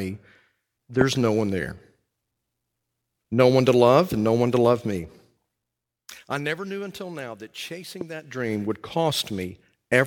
me, there's no one there. No one to love and no one to love me. I never knew until now that chasing that dream would cost me